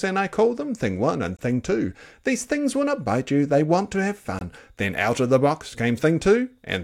and I call them thing one and thing two. These things will not bite you, they want to have fun. Then out of the box came thing two and